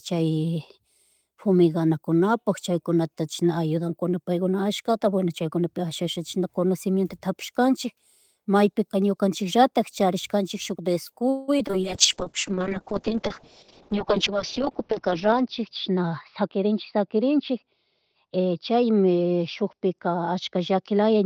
chay fumiganakunapak chaykunata chash ayudankuna paikuna ashkata, bueno chaykunapi asha, asha chishna conocimientota hapishkanchik, maypika ñukanchikllatak charishkanchik shuk descuido yachashpapihs, mana kutintak ñukanchik wasi ukupika ranchik chishna sakirinchik, sakirinchik cahaymi shukpika ashka llakilaya